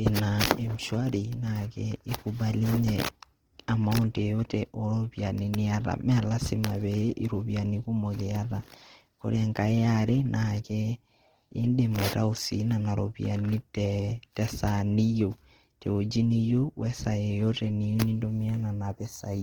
naa m-swari naake ikubali nye amount yeyote o ropiani niyata mee lazima pee iropiani kumok iyata. Kore enkae e are naake indim aitau sii nena ropiani te saa, te wueji niyeu, we saa yeyote niyeu nintumia nena pisai.